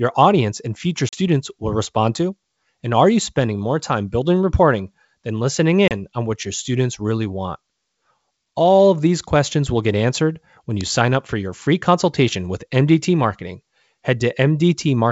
your audience and future students will respond to? And are you spending more time building reporting than listening in on what your students really want? All of these questions will get answered when you sign up for your free consultation with MDT Marketing head to